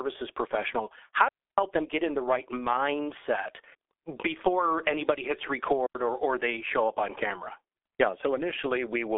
services professional, how help them get in the right mindset before anybody hits record or, or they show up on camera? Yeah, so initially we will